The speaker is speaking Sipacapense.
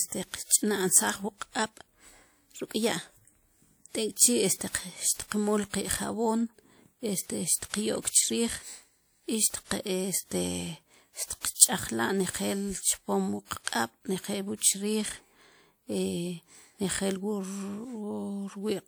este qch'nansaaj wu qq'ab' ruk' ya' tek'chi xtqmul ki' jaboon este xtqyo'k chriij i este xtqch'ajla' nejeel chpom wu qq'ab' nejeel wu chriij nejel wu rwi'